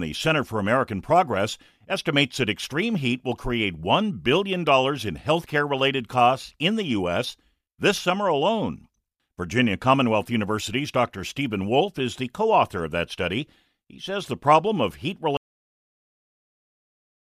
the Center for American Progress estimates that extreme heat will create $1 billion in healthcare related costs in the U.S. this summer alone. Virginia Commonwealth University's Dr. Steven Woolf is the co author of that study. He says the problem of heat related